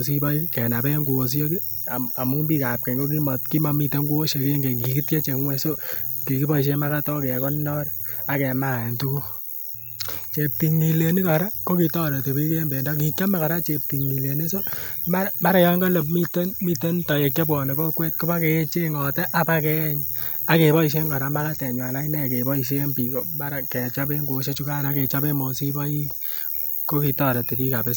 mosiboik kenaben kwoshek ii amun biikab keny ko ki momiten kwoshek kikityeche ngweny kiboishen makatok kegonor ak kemaen tuguk. Cheptingilenik koraa ko kitoreti biik koraa en bendo kikyome koraa cheptingilenik si mara yon miten toek che miten kokwet kobo ke chengote ak na keeny akeboishen koraa makatenywan akinee keboishen biik mara kechoben kwoshek chukan ak kechoben mosiboik kokitoreti biik kabisa